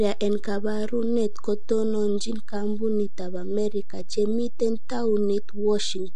en kabarunet kotononjin kambuniit ab Amerika chemiten towuunit Washington